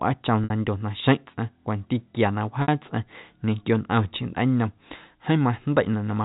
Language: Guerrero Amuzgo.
wꞌaachom ndyo naxeⁿ ꞌtsꞌaⁿ cwanti tquia na wjaa tsꞌaⁿ ñequio ntꞌomcheⁿ ndꞌaañom jeeⁿ majndeiꞌnaꞌ na